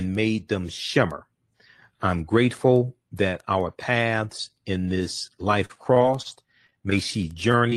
and made them shimmer. I'm grateful that our paths in this life crossed. May she journey